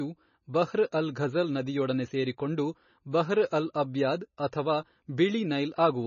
Bahr al Ghazal ನದಿಯೊಡನೆ ಸೇರಿಕೊಂಡು Bahr al Abyad ಅಥವಾ ಬಿಳಿ ನೈಲ್ ಆಗುವುದು.